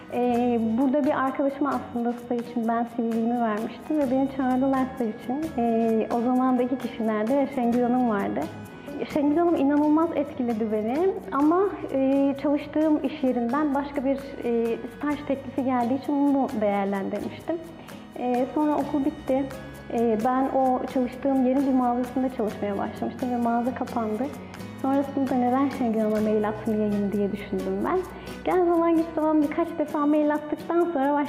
E, burada bir arkadaşıma aslında staj için ben CV'mi vermiştim ve beni çağırdılar staj için. E, o zaman da iki kişilerdi ve Şengül Hanım vardı. Şengiz Hanım inanılmaz etkiledi beni ama e, çalıştığım iş yerinden başka bir e, staj teklifi geldiği için bunu değerlendirmiştim. E, sonra okul bitti. E, ben o çalıştığım yerin bir mağazasında çalışmaya başlamıştım ve mağaza kapandı. Sonrasında neden Şengül mail atmayayım diye düşündüm ben. Gel zaman git zaman birkaç defa mail attıktan sonra başladı.